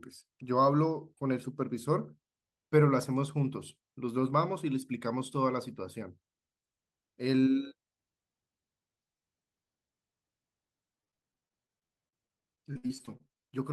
preocupes. Yo hablo con el supervisor, pero lo hacemos juntos. Los dos vamos y le explicamos toda la situación. Él, listo. Yo